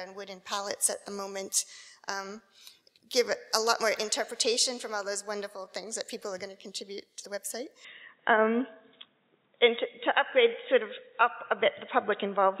on wooden pallets at the moment. Um, give a lot more interpretation from all those wonderful things that people are going to contribute to the website. Um, and to, to, upgrade sort of up a bit the public involvement